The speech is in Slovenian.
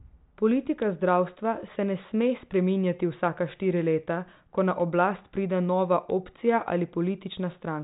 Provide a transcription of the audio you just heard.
Politika zdravstva se ne sme spreminjati vsaka štiri leta, ko na oblast pride nova opcija ali politična stranka.